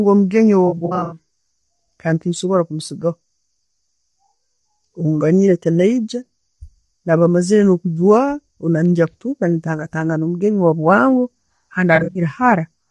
omugenyi owabwangu kandi tinsobora kumisigaho. Oganyire tinaijja mbaire maziire no'kuchwara mbaire nengya kuturuka natangatagana omugenyi wa'bwangu kandi harugira hara,